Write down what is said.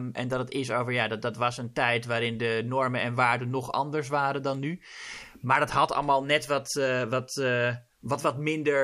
en dat het is over, ja, dat, dat was een tijd waarin de normen en waarden nog anders waren dan nu. Maar dat had allemaal net wat, eh, wat, eh, wat, wat minder